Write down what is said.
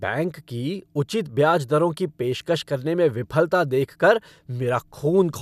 bank की उचित ब्याज दरों की पेशकश करने में विफलता देख कर मेरा खून